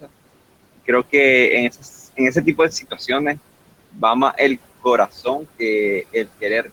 Y creo que en esas, en ese tipo de situaciones va más el corazón que el querer,